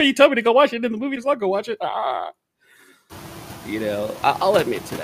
you told me to go watch it in the movie I'll go watch it. Ah. You know, I, I'll admit to